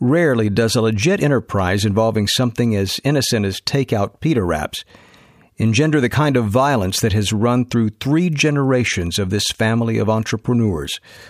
rarely does a legit enterprise involving something as innocent as takeout pita wraps engender the kind of violence that has run through three generations of this family of entrepreneurs